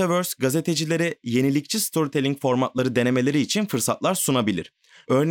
Metaverse gazetecilere yenilikçi storytelling formatları denemeleri için fırsatlar sunabilir. Örneğin